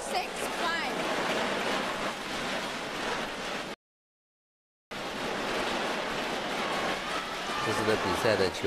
这次的比赛的球